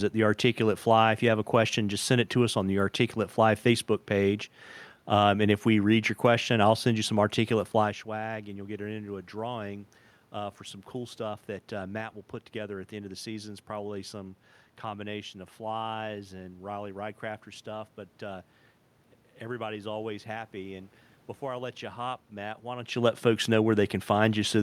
at the Articulate Fly. If you have a question, just send it to us on the Articulate Fly Facebook page. Um, and if we read your question, I'll send you some articulate fly swag and you'll get it into a drawing uh, for some cool stuff that uh, Matt will put together at the end of the season. It's probably some combination of flies and Riley Ridecrafter stuff, but uh, everybody's always happy. And before I let you hop, Matt, why don't you let folks know where they can find you so